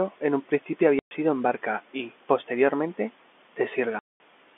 en un principio había sido en barca y, posteriormente, de sirga.